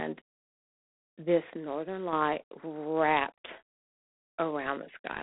this northern light wrapped around the skyline.